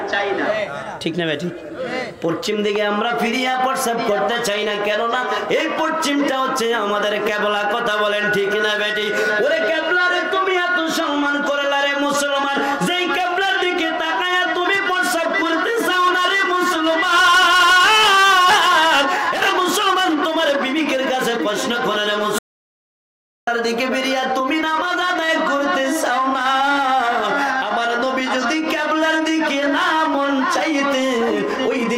ঠিক না বেটি পশ্চিম দিকে আমরা ফিরিয়া প্রস্তাব করতে চাই না কেননা এই পশ্চিমটা হচ্ছে আমাদের কেবলা কথা বলেন ঠিক না বেটি ওরে কেবলারে তুমি এত সম্মান করো